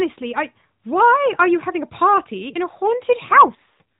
honestly. I. Why are you having a party in a haunted house?